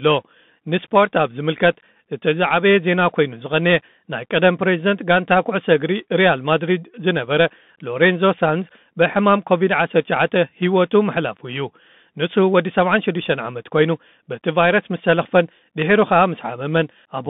ኣሎ ንስፖርት ኣብ ዝምልከት እቲ ዝዓበየ ዜና ኮይኑ ዝቐነየ ናይ ቀደም ፕሬዚደንት ጋንታ ኩዕሶ እግሪ ሪያል ማድሪድ ዝነበረ ሎሬንዞ ሳንዝ ብሕማም ኮቪድ-19 ህይወቱ ምሕላፉ እዩ ንሱ ወዲ 76 ዓመት ኮይኑ በቲ ቫይረስ ምስ ተለኽፈን ድሒሩ ኸኣ ምስ ዓመመን ኣብ